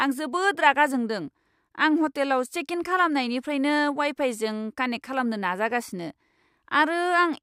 आं जोबोद रागा जोंदों! आं हटेलाव चेक इन खालामनायनिफ्रायनो वाइ फाइजों कानेक्ट खालामनो नाजागासिनो, आरो आं